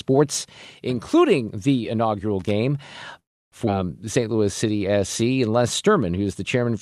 sports, including the inaugural game for um, St. Louis City SC, and Les Sterman, who's the chairman